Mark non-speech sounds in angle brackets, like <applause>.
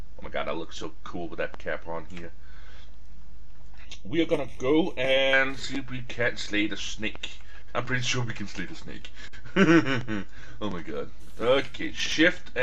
Oh my god, I look so cool with that cap on here. We are gonna go and see if we can slay the snake. I'm pretty sure we can slay the snake. <laughs> oh my god. Okay, shift